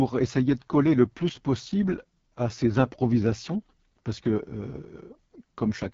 pour essayer de coller le plus possible à ces improvisations, parce que comme chacun